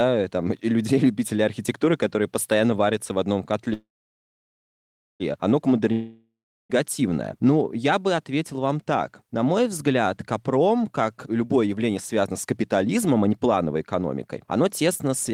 да, э, там, людей-любителей архитектуры, которые постоянно варятся в одном котле, оно к модернизму негативное. Ну, я бы ответил вам так. На мой взгляд, Капром, как любое явление связано с капитализмом, а не плановой экономикой, оно тесно